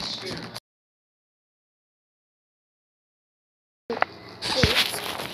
room, please.